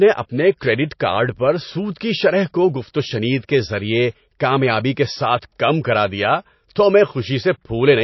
نے اپنے credit card پر سود کی شرح کو گفت و شنید کے ذریعے کامیابی کے ساتھ کم کرا دیا تو میں خوشی سے پھولے نہیں